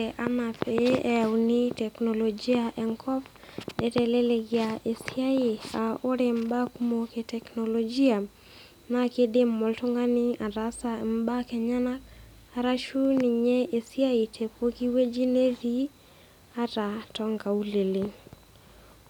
anaa pee eyauni teknolojia enkop, netelelekia esiai aa kore imbaa kumok e teknolojia naa keidim oltung'ani ataasa imbaa enyena, arashu ninye esiai te ewueji netii, ataa too nkaulele.